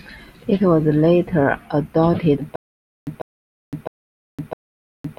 It was later adopted